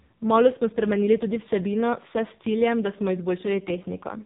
Malo smo spremenili tudi vsebino, vse s ciljem, da smo izboljšali tehniko.